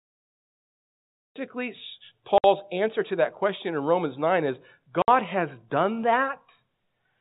basically, Paul's answer to that question in Romans 9 is God has done that